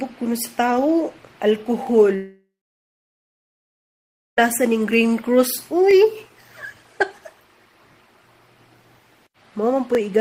kuno sa tao, alkohol. uglasan ng Green Cross, uy. Mao po igara